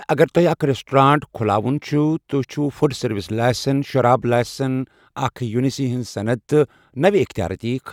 ،اگر توہیہِ اكھ ریسٹورینٹ كھلاوان چھِو ، تو ہیہ چھو فُڈ سروِس لاسن ، شراب لاسن ، اَکھ یوٗپینسی ہنز صند تہٕ نوِ یختیارٲتی